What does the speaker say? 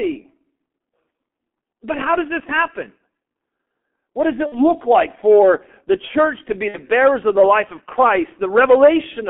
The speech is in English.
But how does this happen? What does it look like for the church to be bearers of the life of Christ, the revelation